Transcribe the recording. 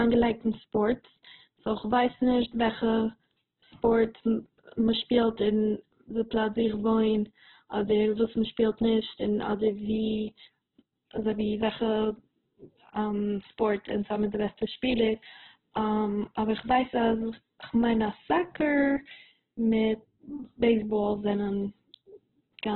אריינגעלייגט אין ספארטס, סוי, כ'ווייס נישט וועכע ספארטס מ' מ'שפילט אין די פלאץ וואו איך וואוין, אדער וואס מ'שפילט נישט און אדער וואו אזוי ווי וועכע ספארטס אונז האממיר די בעסטע שפילער אבער כ'ווייס אז כ'מיין אז סאקער מיט בעיס-באל זענען